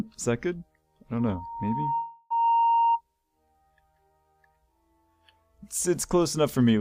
is that good? I don't know. Maybe. It's it's close enough for me,